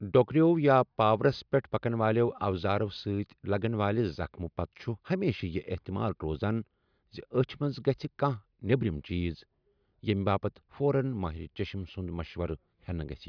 ڈوكرِیو یا پاورس پیٹھ پكن والیِو اوزارو٘ سۭتۍ لگن والہِ زخمہٕ پتہٕ چھٗ ہمیشہِ یہِ احتمال روزان زِ اچھہِ منز گژھِ كانہہ نیبرِم چیز ، ییمہِ باپتھ فورن مٲہِرِ چشم سٗند مشورٕ ہینہٕ گژھہِ